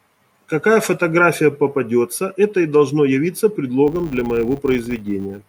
Какая фотография попадется, это и должно явиться предлогом для моего произведения.